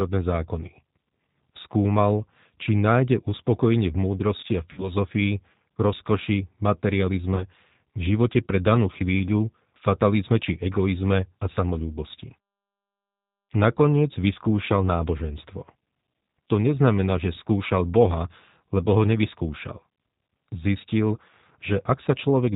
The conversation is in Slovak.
zákony. Skúmal, či nájde uspokojenie v múdrosti a filozofii, rozkoši, materializme, v živote pre danú chvíľu, fatalizme či egoizme a samolúbosti. Nakoniec vyskúšal náboženstvo – to neznamená, že skúšal Boha, lebo ho nevyskúšal. Zistil, že ak sa človek